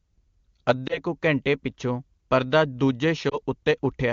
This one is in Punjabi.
ਅੱਧੇ ਕੁ ਘੰਟੇ ਪਿਛੋਂ ਪਰਦਾ ਦੂਜੇ ਸ਼ੋ ਉੱਤੇ ਉੱਠਿਆ.